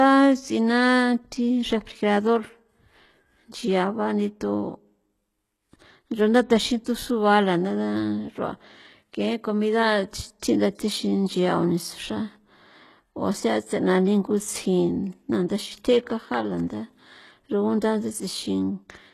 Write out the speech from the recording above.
ts'i na thi refrigerador nchia banitu nch'on ndataxi tho sua la nda rua ke comida tji ndatjixin nchia o niso xra o sea tsenani ng'usin na ndaxin tje raja la nda rugunda thi tsixin